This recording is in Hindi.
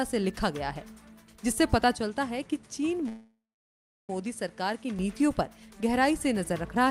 से लिखा गया है जिससे पता चलता है कि चीन मोदी सरकार की नीतियों पर गहराई से नजर रख रहा